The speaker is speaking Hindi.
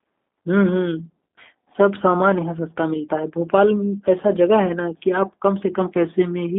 हम्म हम्म सब सामान यहाँ सस्ता मिलता है भोपाल में ऐसा जगह है ना कि आप कम से कम पैसे में ही